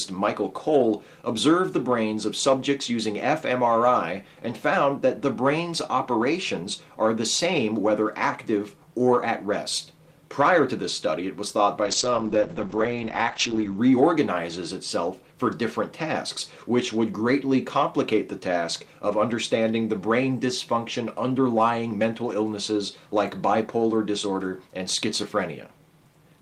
Michael Cole, observed the brains of subjects using fMRI and found that the brain's operations are the same whether active or at rest. Prior to this study, it was thought by some that the brain actually reorganizes itself for different tasks, which would greatly complicate the task of understanding the brain dysfunction underlying mental illnesses like bipolar disorder and schizophrenia.